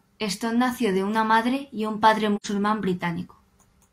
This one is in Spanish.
Stone nació de una madre y un padre musulmán británico.